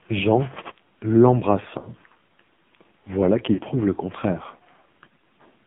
Jean, l’embrassant. — Voilà qui prouve le contraire !